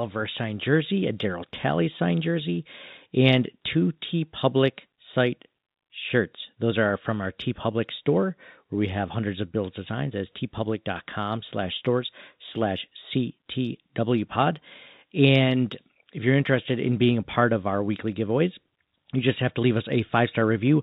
Oliver signed jersey, a Darryl Talley signed jersey, and two TeePublic site shirts. Those are from our TeePublic store, where we have hundreds of Bill's designs as teepublic.com slash stores slash CTW pod. And if you're interested in being a part of our weekly giveaways, you just have to leave us a five star review